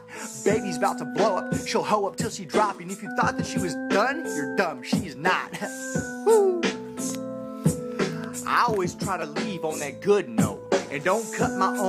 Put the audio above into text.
Baby's about to blow up, she'll hoe up till she drop. And if you thought that she was done, you're dumb. She's not. always try to leave on that good note. And don't cut my